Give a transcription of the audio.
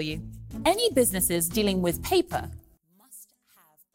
you. Any businesses dealing with paper must have a